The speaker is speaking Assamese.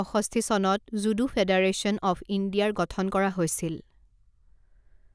পঁষষ্ঠি চনত জুডো ফেডাৰেশ্যন অফ ইণ্ডিয়াৰ গঠন কৰা হৈছিল।